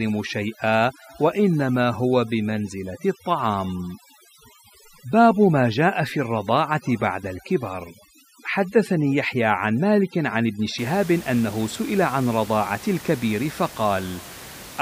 شيئا وانما هو بمنزله الطعام الطعام باب ما جاء في الرضاعة بعد الكبر حدثني يحيى عن مالك عن ابن شهاب أنه سئل عن رضاعة الكبير فقال: